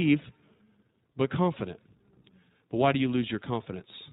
naive, but confident. But why do you lose your confidence?